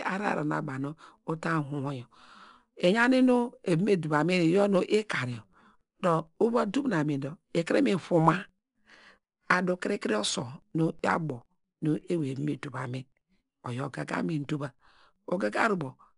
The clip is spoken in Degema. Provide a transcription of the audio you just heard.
ukuru mu danne, iyanu inu eva me duv amin, iyor nu ikar` yor ikuru ni vuma, adu kiri osor nu na abo nu ewey eva me duv amin, oyor ugaga anun duva, ugaga rubo